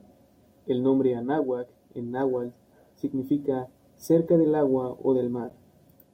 El nombre Anáhuac en náhuatl significa "Cerca del agua o del mar.